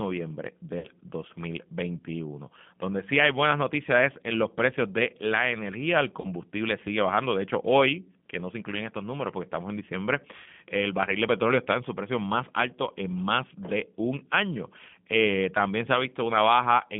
noviembre del 2021. Donde sí hay buenas noticias es en los precios de la energía. El combustible sigue bajando. De hecho, hoy que no se incluyen estos números porque estamos en diciembre, el barril de petróleo está en su precio más alto en más de un año. Eh, también se ha visto una baja en